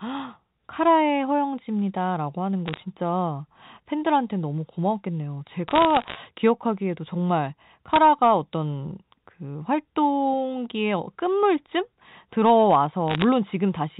카라의 허영지입니다. 라고 하는 거 진짜 팬들한테 너무 고마웠겠네요. 제가 기억하기에도 정말 카라가 어떤 그활동기에 어, 끝물쯤 들어와서 물론 지금 다시